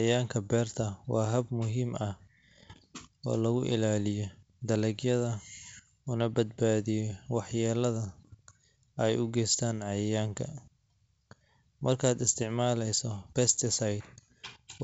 cayayaanka beerta waa hab muhiim ah oo lagu ilaaliyo dalagyada una badbaadiyo waxyeellada ay u geystaan cayayaanka. Markaad isticmaaleyso pesticide,